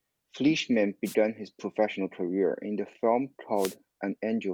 Fleeshman began his professional career in the film called "An Angel